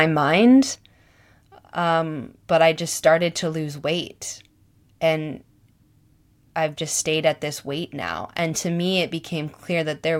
mind. Um, but I just started to lose weight. And I've just stayed at this weight now. And to me, it became clear that there